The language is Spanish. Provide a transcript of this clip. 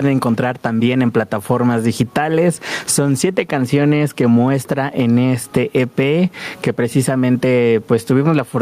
encontrar también en plataformas digitales. Son siete canciones que muestra en este EP que precisamente pues tuvimos la